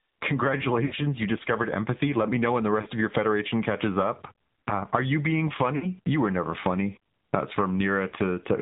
Congratulations, you discovered empathy. Let me know when the rest of your federation catches up. Uh, are you being funny? You were never funny. That's from Neera to, to